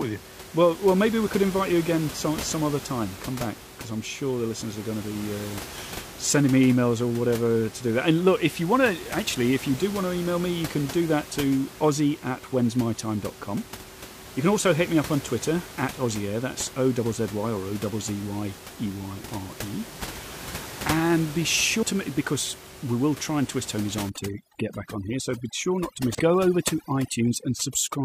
with you. Well, well, maybe we could invite you again some some other time. Come back because I'm sure the listeners are going to be uh, sending me emails or whatever to do that. And look, if you want to actually, if you do want to email me, you can do that to Ozzy at whensmytime.com. You can also hit me up on Twitter at ozier. that's O Z Y or O Z Y E Y R E. And be sure to, because we will try and twist Tony's arm to get back on here, so be sure not to miss Go over to iTunes and subscribe